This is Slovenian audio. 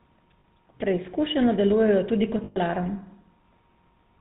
Preizkušeno delujejo tudi kot alarm!